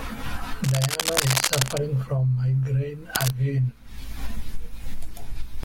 Diana is suffering from migraine again.